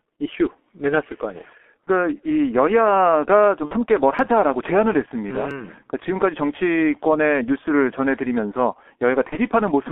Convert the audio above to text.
이슈 내놨을 거 아니에요. 그러니까 이 여야가 좀 함께 뭘 하자라고 제안을 했습니다. 음. 그러니까 지금까지 정치권의 뉴스를 전해드리면서 여야가 대립하는 모습만